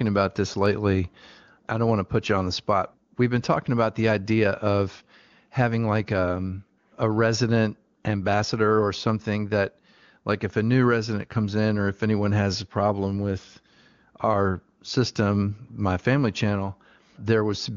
about this lately. I don't want to put you on the spot. We've been talking about the idea of having like um, a resident ambassador or something that like if a new resident comes in or if anyone has a problem with our system, my family channel, there was to